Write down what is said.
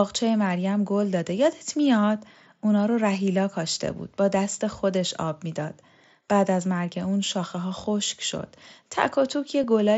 باغچه مریم گل داده. یادت میاد؟ اونا رو رهیلا کاشته بود. با دست خودش آب میداد. بعد از مرگ اون شاخه ها خشک شد. تک و یه گلایی